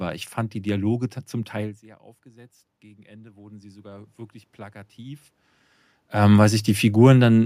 war. Ich fand die Dialoge zum Teil sehr aufgesetzt. Gegen Ende wurden sie sogar wirklich plakativ, ähm, weil sich die Figuren dann